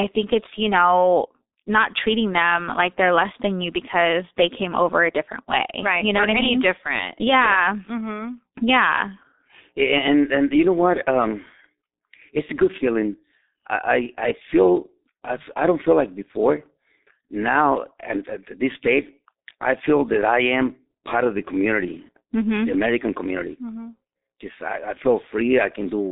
I think it's, you know, not treating them like they're less than you because they came over a different way. Right. You know or what I mean? different. Yeah. Yes. Mm-hmm. Yeah. And, and you know what? Um, it's a good feeling. I I feel I I don't feel like before. Now and at this stage, I feel that I am part of the community, mm-hmm. the American community. Mm-hmm. Just I, I feel free. I can do